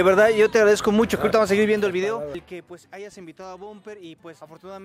verdad, yo te agradezco mucho. ahorita vamos a seguir viendo el video. El que pues hayas invitado a Bomper y pues afortunadamente